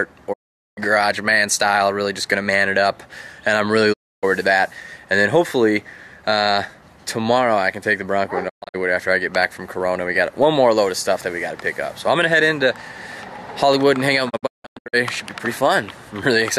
garage man style, really just gonna man it up. And I'm really forward to that. And then hopefully, uh, tomorrow I can take the Bronco into Hollywood after I get back from Corona. We got one more load of stuff that we gotta pick up. So I'm gonna head into Hollywood and hang out with my buddy Andre. Should be pretty fun. I'm really